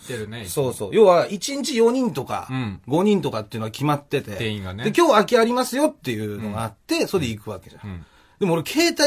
ってるね。そうそう。要は、1日4人とか、5人とかっていうのは決まってて。店員がね。で、今日空きありますよっていうのがあって、それで行くわけじゃん。でも俺、携帯